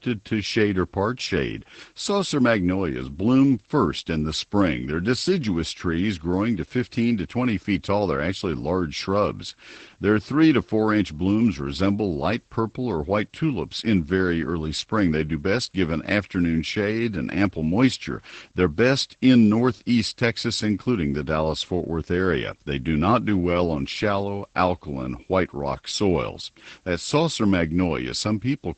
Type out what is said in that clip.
to shade or part shade. Saucer magnolias bloom first in the spring. They're deciduous trees growing to 15 to 20 feet tall. They're actually large shrubs. Their 3 to 4 inch blooms resemble light purple or white tulips in very early spring. They do best given afternoon shade and ample moisture. They're best in northeast Texas, including the Dallas Fort Worth area. They do not do well on shallow, alkaline, white rock soils. That saucer magnolia, some people